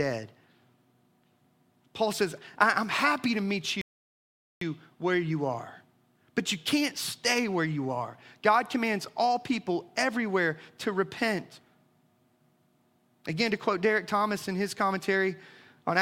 dead. Paul says, I'm happy to meet you where you are, but you can't stay where you are. God commands all people everywhere to repent. Again, to quote Derek Thomas in his commentary on